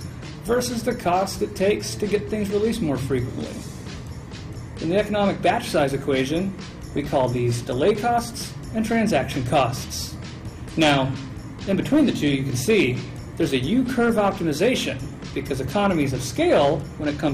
versus the cost it takes to get things released more frequently. In the economic batch size equation, we call these delay costs and transaction costs. Now, in between the two, you can see there's a U-curve optimization because economies of scale, when it comes